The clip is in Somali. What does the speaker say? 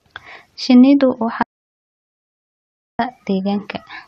Shinnidu waxay deegaanka.